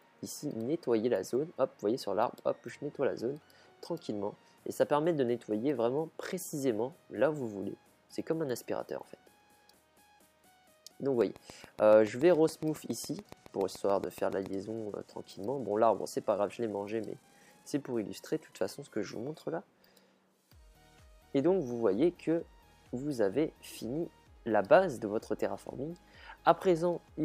ici, nettoyer la zone, hop, vous voyez sur l'arbre, hop, je nettoie la zone tranquillement et ça permet de nettoyer vraiment précisément là où vous voulez. C'est comme un aspirateur en fait. Donc vous voyez, euh, je vais re-smooth ici pour histoire de faire la liaison euh, tranquillement. Bon l'arbre c'est pas grave, je l'ai mangé mais c'est pour illustrer de toute façon ce que je vous montre là. Et donc vous voyez que vous avez fini la base de votre terraforming. À présent, il